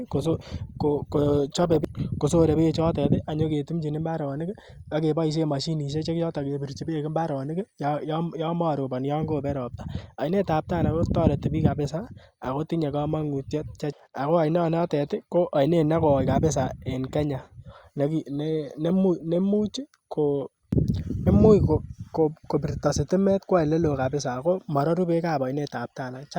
ii kosore beek chotet ii ak kinyoketumjin imbarenik ak keboisien moshinisiek che choton chebirji beek imbarenik yomoroboni yon kobet robta, oinet ab Tana kotoreti biik kabza ako tinye komonutiet, ako iononotet ii ko oinet negoi kabza en Kenya neimuch kobirto sitimet kowo oleloo kabiza ako maroru beek ab oinet ab Tana,